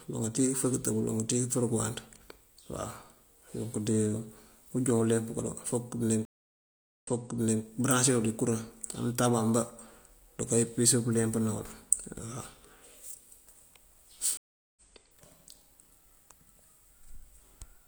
Uloŋ káanţíj këëfër këëntëb, uloŋ káanţíj këëfër këëwanţ waw. Unk dí ujo uleemp kadoo, fok mëëmbëraŋáasir uwël dí kuraŋ, amëëntaba dunkee purësir pëleempëna uwël uwaw.